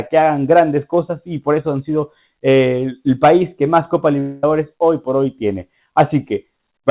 que hagan grandes cosas y por eso han sido eh, el país que más Copa Libertadores hoy por hoy tiene. Así que